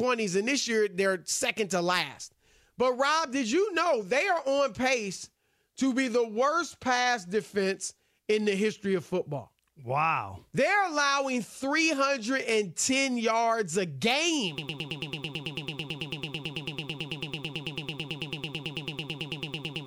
20s, and this year they're second to last. But, Rob, did you know they are on pace to be the worst pass defense in the history of football? Wow. They're allowing 310 yards a game.